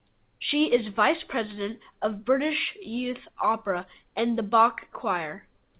She is Vice-President of British Youth Opera and The Bach Choir.